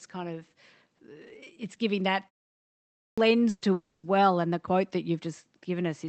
kind of it's giving that lens to well. And the quote that you've just given us